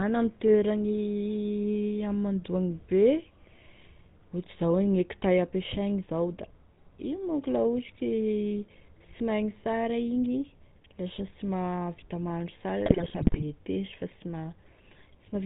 zany ame toeragny hamandoagny be ohatry zao gne kitay ampiasaigny zao ka da igny manko la ohatry ka e sy maigny sara igny lasa sy mahavita mahandro sara, lasa be tesy fa tsy mahavita tsy mahavita